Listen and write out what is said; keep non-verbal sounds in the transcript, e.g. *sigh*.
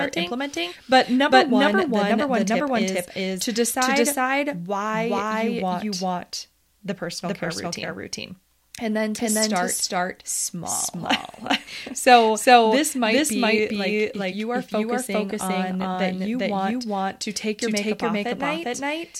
start implementing. But number one, the number one tip is to decide why you want the personal care routine and then to start small. *laughs* so, this might be like if you are focusing on that you want to take your makeup off at night,